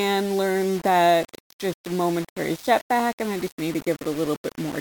scan, learn that it's just a momentary setback and I just need to give it a little bit more